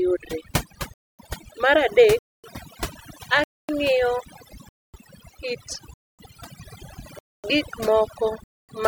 oyudre. Mar adek angiyo kit gik moko ma